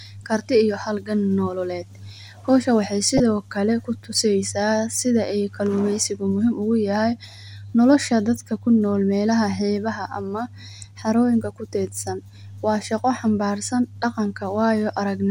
karta iyo halgan nololeed. Hawshan waxa sidho kale kutusaysaa sidha ay kalumaysi u muhiim ugu yahay nolosha dadka kunool meelaha xibaha ama xaroyinka kudedsan wa shaqo hambarsan daqanka wayo aragnamdha